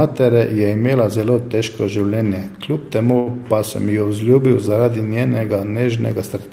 matere je imela zelo težko življenje, kljub temu pa sem jo vzljubil zaradi njenega nežnega